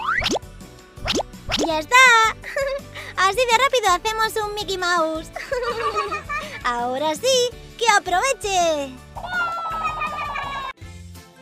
¡Ya está! Así de rápido hacemos un Mickey Mouse. Ahora sí, que aproveche.